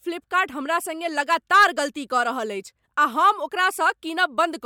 Flipkart हमरा संगे लगातार गलती कऽ रहल अछि आ हम ओकरा सँ कीनब बन्द